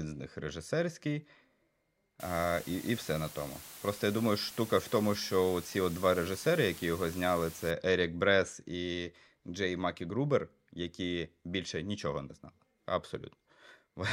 з них режисерський. А, І і все на тому. Просто я думаю, штука в тому, що ці от два режисери, які його зняли, це Ерік Брес і Джей Макі Грубер, які більше нічого не знали. Абсолютно.